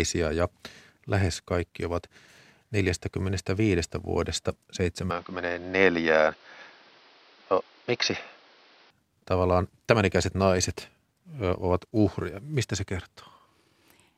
naisia ja lähes kaikki ovat 45 vuodesta 74. No, miksi tavallaan tämänikäiset naiset ovat uhria? Mistä se kertoo?